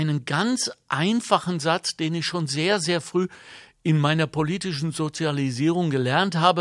einen ganz einfachen Satz, den ich schon sehr, sehr früh in meiner politischen Sozialisierung gelernt habe,